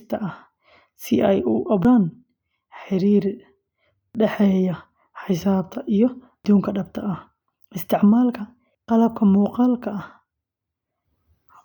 ah si ay u abuuraan xiriir dhexeeya xisaabta iyo adduunka dhabta ah; isticmaalka qalabka muuqaalka ah